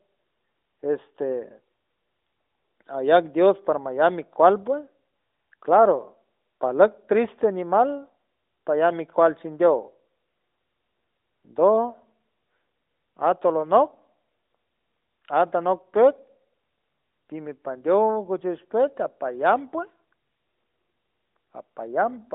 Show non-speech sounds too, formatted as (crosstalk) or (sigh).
este ayac dios parmayam mi kual, pue claro pajlock triste nimal payam mi kual chindiow, doj atolonoc atanok püet, timi pandiow guchis püet payam pue, apayam, (noise)